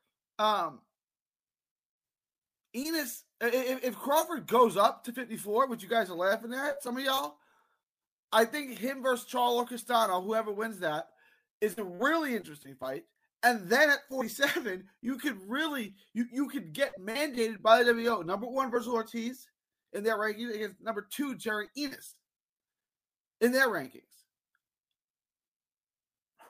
um Ennis if, if Crawford goes up to 54, which you guys are laughing at, some of y'all, I think him versus Charlo Castano, whoever wins that, is a really interesting fight. And then at 47, you could really you you could get mandated by the WO. Number one versus Ortiz, in their rankings against number two, Jaron Ennis in their rankings.